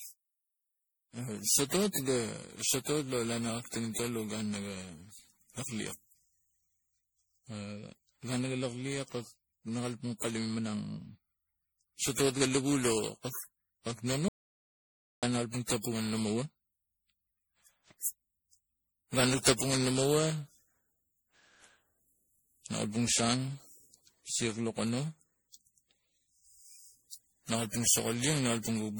Sotot ga sotot lana tingintol lo gun liga lak liak ga kalapang kaleng minang sotot lo lavu lo nonol nanal tapung lamava nanal tapung lamava a bung sang siak lokono na wok bung so ko liang nok bung wokewe